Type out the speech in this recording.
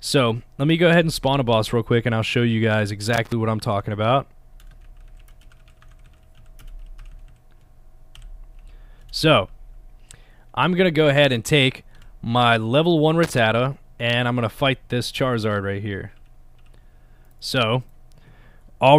So let me go ahead and spawn a boss real quick and I'll show you guys exactly what I'm talking about. So I'm going to go ahead and take my level 1 Rattata and I'm going to fight this Charizard right here. So all